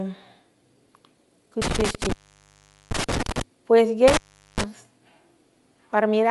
pues guey parmerang